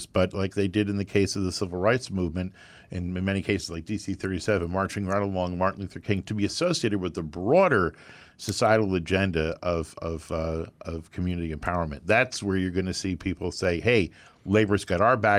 but like they did in the case of the civil rights movement, and in many cases, like DC 37, marching right along Martin Luther King, to be associated with the broader societal agenda of, of, uh, of community empowerment. That's where you're going to see people say, hey, labor's got our backs,